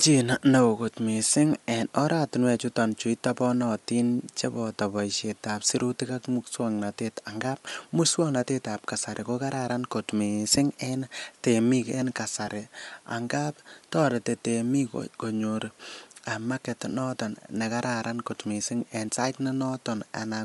kelchin neo kot mising en oratinwek chuton chu itobonotin cheboto boisiet ab sirutik ak muswoknatet angamun. Muswokanatet ab kasari ko kararan kot mising en temik en kasari angab toreti temik konyor market noton ne kararan kot mising en sait ne noton anan